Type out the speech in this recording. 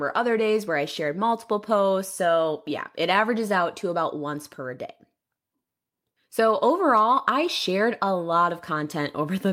were other days where I shared multiple posts. So yeah, it averages out to about once per day. So overall, I shared a lot of content over the